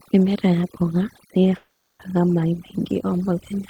Mĩmera ya mboga nĩĩbataraga maĩ maingĩ o mũthenya